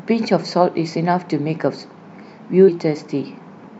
pinch of salt is enough to make A Veal tasty